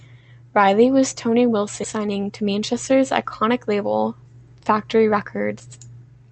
Reilly was Tony Wilson's signing to Manchester's iconic label, Factory Records.